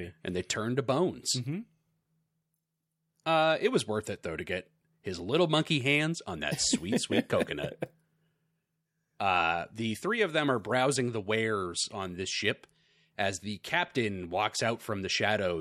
And they turn to bones. Mm-hmm. Uh, it was worth it though to get his little monkey hands on that sweet, sweet coconut. Uh, the three of them are browsing the wares on this ship as the captain walks out from the shadows